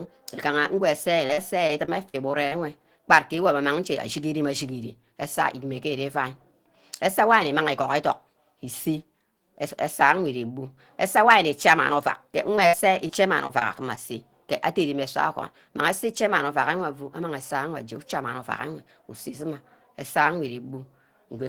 igaha ngwe sa-ya-sah idim efa iburu ewe kpak ke imaje ayigiree agigree eseh imeh ge ire ivai, eseh wor nimang igoho ethok ise eseh enwe ire-gbu eseh wor ni cha mani ovack nwe che ise mani ovack agima aseh aderni-meh ga ogon mang ge iche mani ovack aseh wor ucha manni ovack enwe isuzuma, aseh ewnwe ire gbu, igi